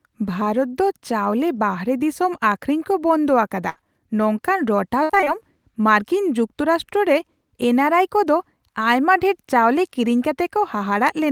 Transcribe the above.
ᱵᱷᱟᱨᱚᱛ ᱫᱚ ᱪᱟᱣᱞᱮ ᱵᱟᱦᱨᱮ ᱫᱤᱥᱚᱢ ᱟᱠᱷᱨᱤᱧ ᱠᱚ ᱵᱚᱱᱫᱷ ᱟᱠᱟᱫᱟ ᱱᱚᱝᱠᱟ ᱨᱚᱴᱟᱣ ᱛᱟᱭᱚᱢ ᱢᱟᱨᱠᱤᱱ ᱡᱩᱠᱛᱚ ᱨᱟᱥᱴᱨᱚ ᱨᱮ ᱮᱱ ᱟᱨ ᱟᱭᱼ ᱠᱚᱫᱚ ᱟᱭᱢᱟ ᱰᱷᱮᱨ ᱪᱟᱣᱞᱮ ᱠᱤᱨᱤᱧ ᱠᱟᱛᱮ ᱠᱚ ᱦᱟᱦᱟᱲᱟᱜ